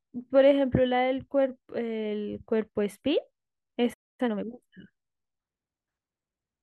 por ejemplo, la del cuerpo, el cuerpo espí, esa no me gusta.